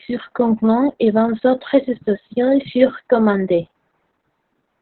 furent concluants et vingt autres stations furent commandées.